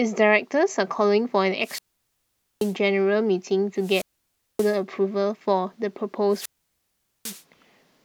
its directors are calling for an general meeting to approval for the proposed